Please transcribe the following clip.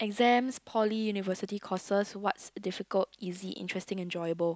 exams Poly University courses what's difficult easy interesting enjoyable